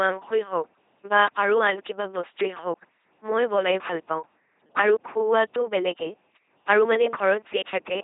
মাংসই হওক বা আৰু আন কিবা বস্তুৱে হওক মই বনাই ভাল পাওঁ আৰু খুওৱাটো বেলেগেই আৰু মানে ঘৰত যি থাকে